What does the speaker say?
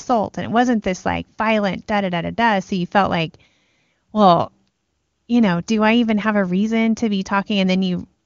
assault and it wasn't this like violent da da da da da so you felt like well you know do I even have a reason to be talking and then you